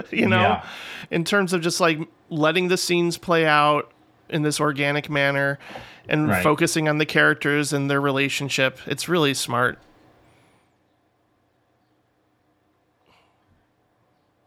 you know, yeah. in terms of just like letting the scenes play out in this organic manner and right. focusing on the characters and their relationship. It's really smart.